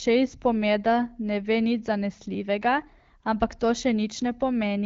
iz Pomeda ne ve nič zanesljivega, ampak to še nič ne pomeni.